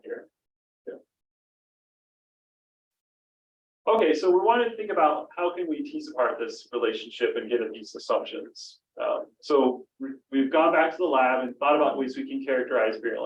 here. Yeah. Okay, so we want to think about how can we tease apart this relationship and get at these assumptions. Um, so we've gone back to the lab and thought about ways we can characterize virulence.